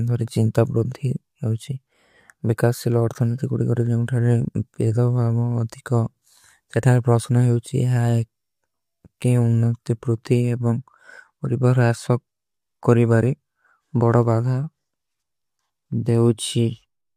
ସମଂଧାରୀ। ଚିଂତା ପ୍ରୁଂଧୀ ହୋଚୀ ବିକାସ ସିଲୋ ଅର୍ଥାନିତି ଗୁଡୀ କରେ ଜୋଂଗ ଧାରେ ବେଧା। ଭାଵା ଅଧିକା ଚେଥାର ପ୍ରଶନା ହୋଚୀ ଯହାଈ କେ ଉନ୍ହୋଂତେ ପ୍ରୁତୀ ଏବଂ। ଓରିବାର ଆଶ୍ଵାକ କରିବାରୀ ବଡା ବାଗା ଦେଵୁଚୀ।